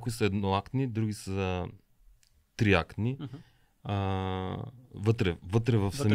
са едноактни, други са триактни. А, вътре, вътре в